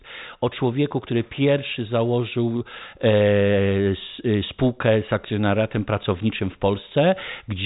o człowieku, który pierwszy założył e, e spółkę z akcjonariatem pracowniczym w Polsce,